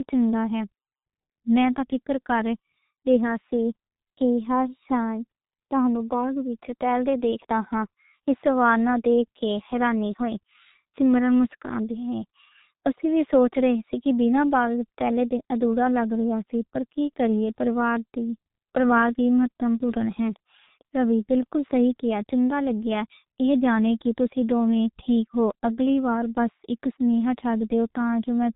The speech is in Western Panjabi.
چنگا ہے، میں تاں فکر کرداں ساں کہ ہر شئے تاں ہم باغ وچ ٹہل دے ویکھدے ہاں۔ کہ سویر نہ ویکھے، حیرانی ہوئی، سمرن، مسکان دے ہاں۔ اسی وی سوچ رہی ساں کہ بینا باغ ٹہلہ دے ادھورا لگ رہی سی۔ پر کی کریے، پریوار وی مہتوپورن ہے، ربی؟ بالکل صحیح کیا، چنگا لگ گیا ہے۔ یہ جان کے تُسیں دوویں ٹھیک ہو، اگلی وار بس ایک سنیدہ چھڈ دیو تاں جو میں